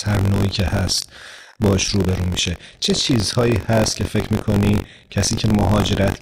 هر نوعی که هست باش روبرو میشه چه چیزهایی هست که فکر میکنی کسی که مهاجرت